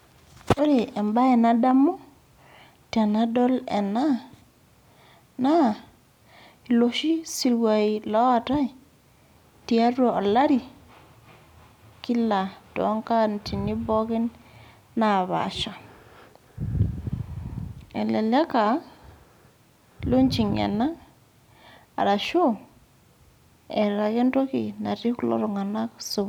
Ore embae nadomu tenadol ena lloshi siruai lootae tiatua olari kila too nkauntini pooki naapasha elelek aah launching ena arrashu eeta ake entoki natii kulo tunganak